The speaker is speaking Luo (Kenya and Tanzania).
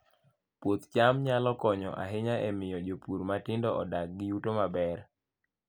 Puoth cham nyalo konyo ahinya e miyo jopur matindo odag gi yuto maber